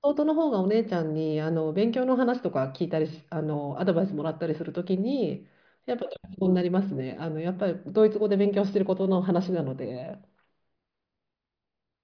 弟の方がお姉ちゃんにあの勉強の話とか聞いたりしあのアドバイスもらったりするときにやっぱドイツ語になりますね。あのやっぱりドイツ語で勉強してることの話なので。